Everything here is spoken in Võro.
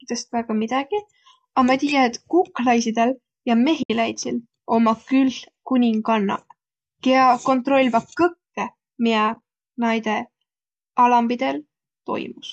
mutikidõst väega midägi, a ma tiiä, et kuiklaisidõl ja mehiläidsil ommaq külh kuningannaq, kiä kontrolvaq kõkkõ, miä näide alambidõl toimus.